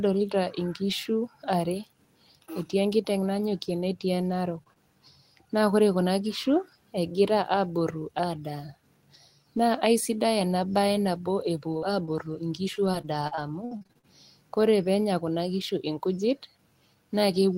nadolita inkishu are, etii enkiteng' nanyokie netii enarok, naa ore Kuna kishu egira aaboru adaa, naa aisidai ena baye nabo epuo inkishu aboru adaa amu, Kore pee enya Kuna kishu inkujit naake